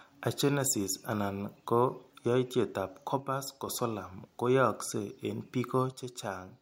Agenesis anan ko yaitietab corpus callosum ko yaakse eng' biko chechang'